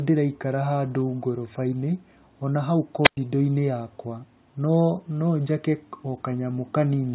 ndĩraikara handũ ngoroba-inĩ ona hau korĩndo-inĩ yakwa, no njake o kanyamũ kanini